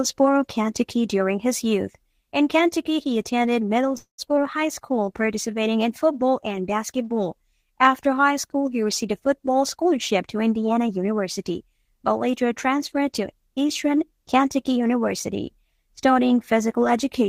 Middlesboro, Kentucky during his youth. In Kentucky, he attended Middlesboro High School, participating in football and basketball. After high school, he received a football scholarship to Indiana University, but later transferred to Eastern Kentucky University, studying physical education,